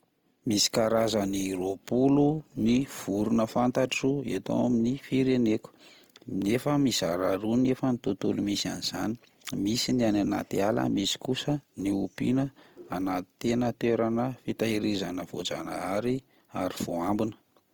Misy karazany roapolo ny vorona fantatro eto amin'ny fireneko nefa mizara roa nefa ny tontolo misy an'izany misy ny any anaty ala, misy kosa ny ompiana anaty tena toerana fitahirizana voajanahary ary voahambina.